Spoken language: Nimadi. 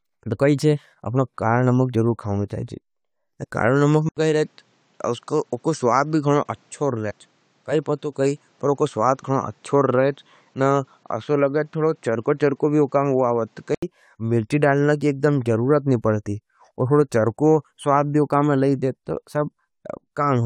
अपना कालो नमक ज़रूर खाओने चाहें। कालो नमक में कही रहें, उको स्वाद भी अच्छोड रहें। काई पतू कही पर उको स्वाद खाओने अच्छोड रहें। न असो लगे थोड़ो चर्को चर्को भी उकाम हुआ वत कही। मिर्ची डालना की एकदम ज़रूरत नहीं पड़ती। और थोड़ो चर्को स्वाद भी उकाम लई देत तो सब काम